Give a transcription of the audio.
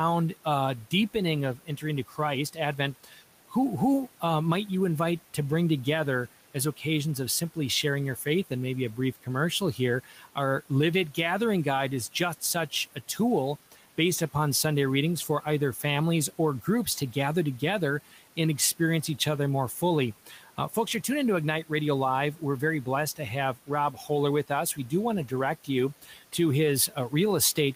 uh, deepening of entering into Christ, Advent, who who uh, might you invite to bring together as occasions of simply sharing your faith and maybe a brief commercial here our Live It gathering guide is just such a tool based upon sunday readings for either families or groups to gather together and experience each other more fully uh, folks you're tuned into ignite radio live we're very blessed to have rob hohler with us we do want to direct you to his uh, real estate